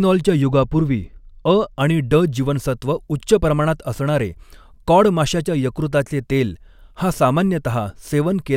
रेटिनॉलच्या युगापूर्वी, अ आणि ड जीवनसत्व उच्च प्रमाणात असणारे कॉड माश्याच्या यकृताचे तेल हा सामान्यतः सेवन